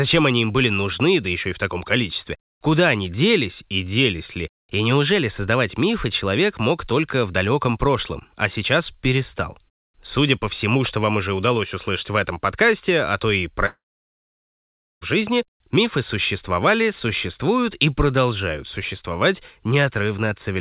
Зачем они им были нужны, да еще и в таком количестве? Куда они делись и делись ли? И неужели создавать мифы человек мог только в далеком прошлом, а сейчас перестал? Судя по всему, что вам уже удалось услышать в этом подкасте, а то и прочесть, жизни, Мифы существовали, существуют и продолжают существовать неотрывно от